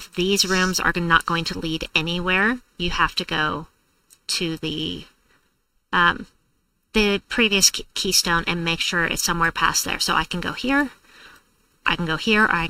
These rooms are not going to lead anywhere. You have to go to the um, the previous keystone and make sure it's somewhere past there. So I can go here I can go here, or I